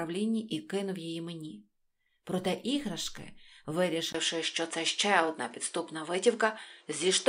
і кинув її мені. Проте іграшки, вирішивши, що це ще одна підступна витівка,